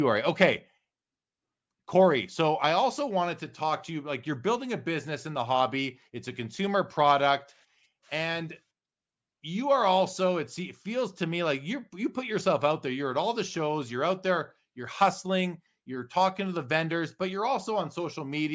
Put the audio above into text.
Okay, Corey. So I also wanted to talk to you. Like you're building a business in the hobby. It's a consumer product, and you are also it feels to me like you you put yourself out there. You're at all the shows. You're out there. You're hustling. You're talking to the vendors, but you're also on social media.